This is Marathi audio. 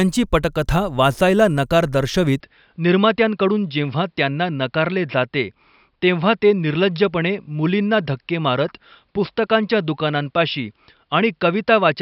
त्यांची पटकथा वाचायला नकार दर्शवित निर्मात्यांकडून जेव्हा त्यांना नकारले जाते, तेव्हा ते निर्लज्जपणे मुलींना धक्के मारत, पुस्तकांच्या दुकानांपाशी आणि कवितावाचनाच्या